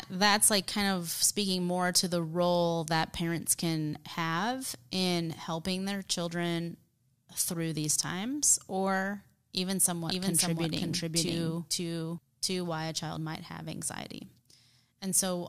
that's like kind of speaking more to the role that parents can have in helping their children through these times, or even somewhat contributing to to why a child might have anxiety. And so